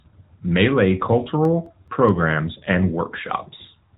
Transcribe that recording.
Malay cultural programmes and workshops.